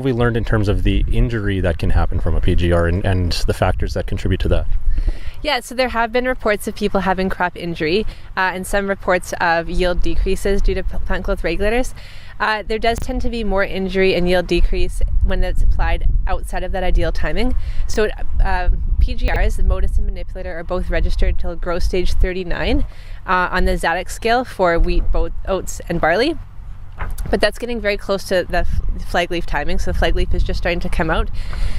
we learned in terms of the injury that can happen from a pgr and, and the factors that contribute to that yeah, so there have been reports of people having crop injury uh, and some reports of yield decreases due to plant growth regulators. Uh, there does tend to be more injury and yield decrease when it's applied outside of that ideal timing. So uh, PGRs, the Moddus and manipulator, are both registered till growth stage 39 uh, on the Zadok scale for wheat, both oats, and barley but that's getting very close to the flag leaf timing. So the flag leaf is just starting to come out.